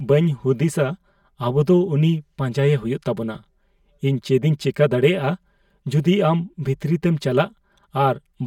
ᱵᱟᱹᱧ ᱦᱩᱫᱤᱥᱟ ᱟᱵᱚ ᱫᱚ ᱩᱱᱤ ᱯᱟᱸᱡᱟᱭᱮ ᱦᱩᱭᱩᱜ ᱛᱟᱵᱚᱱᱟ ᱾ ᱤᱧ ᱪᱮᱫᱤᱧ ᱪᱮᱠᱟ ᱫᱟᱲᱮᱭᱟᱜᱼᱟ ᱡᱩᱫᱤ ᱟᱢ ᱵᱷᱤᱛᱨᱤᱛᱮᱢ ᱪᱟᱞᱟᱜ ᱟᱨ